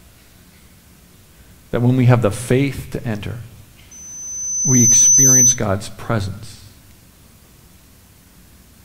that when we have the faith to enter, we experience God's presence